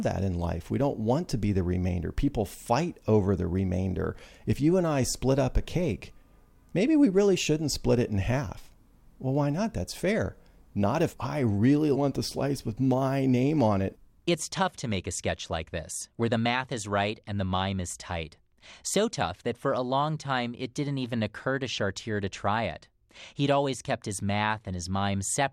that in life. We don't want to be the remainder. People fight over the remainder. If you and I split up a cake, maybe we really shouldn't split it in half. Well, why not? That's fair. Not if I really want the slice with my name on it. It's tough to make a sketch like this, where the math is right and the mime is tight. So tough that for a long time it didn't even occur to Chartier to try it. He'd always kept his math and his mime separate,